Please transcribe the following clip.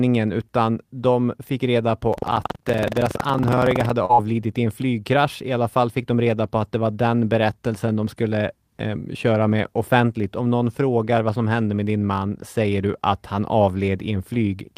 utan de fick reda på att eh, deras anhöriga hade avlidit i en flygkrasch. I alla fall fick de reda på att det var den berättelsen de skulle eh, köra med offentligt. Om någon frågar vad som hände med din man säger du att han avled i en flygkrasch.